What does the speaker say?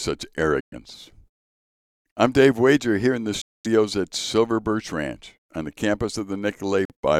such arrogance. I'm Dave Wager here in the studios at Silver Birch Ranch on the campus of the Nicolet